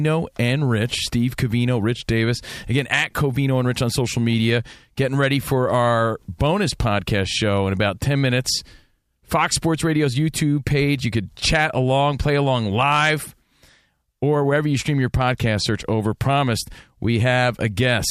and Rich, Steve Covino, Rich Davis. Again, at Covino and Rich on social media. Getting ready for our bonus podcast show in about 10 minutes. Fox Sports Radio's YouTube page. You could chat along, play along live, or wherever you stream your podcast, search over Promised. We have a guest.